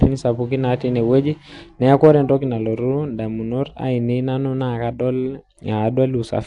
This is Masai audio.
sapukin nadolita tenewueji neaku ore entoki nalotu ndamunot ainei na kadol usafiri